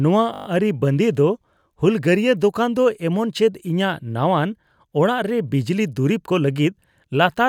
ᱱᱚᱣᱟ ᱟᱹᱨᱤᱵᱟᱸᱫᱤᱭ ᱫᱚ ᱦᱩᱞᱜᱟᱹᱨᱤᱭᱟ ᱫᱳᱠᱟᱱ ᱫᱚ ᱮᱢᱚᱱᱪᱮᱫ ᱤᱧᱟᱹᱜ ᱱᱟᱣᱟᱱ ᱚᱲᱟᱜ ᱨᱮ ᱵᱤᱡᱽᱞᱤ ᱫᱩᱨᱤᱵ ᱠᱚ ᱞᱟᱹᱜᱤᱫ ᱞᱟᱛᱟᱨ